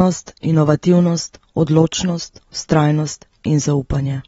delavnost, inovativnost, odločnost, vztrajnost in zaupanje.